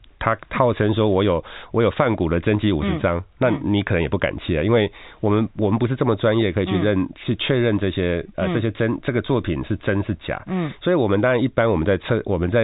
他号称说我有我有泛古的真迹五十张，那你可能也不敢借，因为我们我们不是这么专业，可以去认去确认这些呃这些真这个作品是真是假。嗯，所以我们当然一般我们在测我们在